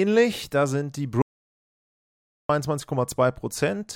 ähnlich. Da sind die Bruins 22,2 Prozent.